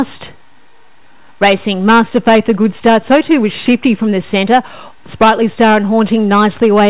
last. Racing Master Faith, a good start. So too was Shifty from the centre. Sprightly Star and Haunting nicely way